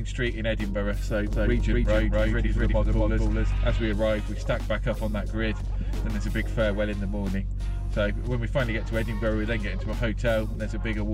street in Edinburgh, so Regent Road is ready for the mod ballers. As we arrive, we stack back up on that grid, then there's a big farewell in the morning. So when we finally get to Edinburgh, we then get into a hotel, and there's a big